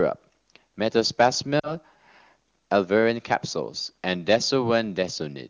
Meteospasmyl Alverine Capsules and Desowen Desonide